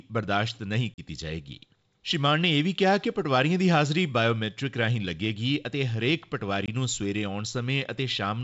ਬਰਦਾਸ਼ਤ ਨਹੀਂ ਕੀਤੀ ਜਾਏਗੀ ਸ਼ਿਮਾਨ ਨੇ ਇਹ ਵੀ ਕਿਹਾ ਕਿ ਪਟਵਾਰੀਆਂ ਦੀ ਹਾਜ਼ਰੀ ਬਾਇਓਮੈਟ੍ਰਿਕ ਰਾਹੀਂ ਲੱਗੇਗੀ ਅਤੇ ਹਰੇਕ ਪਟਵਾਰੀ ਨੂੰ ਸਵੇਰੇ ਆਉਣ ਸਮੇਂ ਅਤੇ ਸ਼ਾਮ